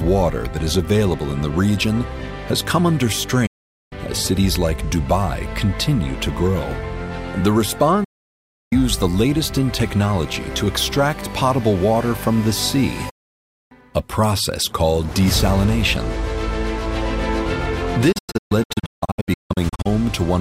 water that is available in the region has come under strain as cities like Dubai continue to grow. The response use the latest in technology to extract potable water from the sea, a process called desalination. This has led to Dubai becoming home to one